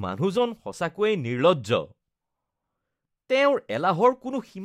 মানুহজন সঁচাকৈয়ে নিৰ্লজ্জ। তেওঁৰ এলাহৰ কোনো সীমা